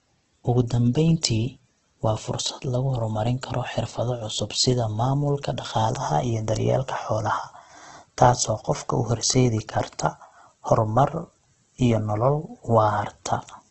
Ugu dambeyntii, waa fursad lagu horumarin karo xirfado cusub sida maamulka dhaqaalaha iyo daryeelka xoolaha, taasoo qofka u horseedi karta horumar iyo nolol waarta.